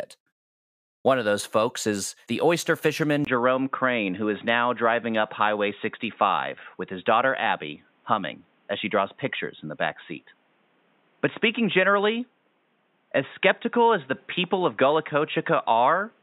bit. One of those folks is the oyster fisherman Jerome Crane, who is now driving up Highway 65 with his daughter Abby humming as she draws pictures in the back seat. But speaking generally, as skeptical as the people of Gullah are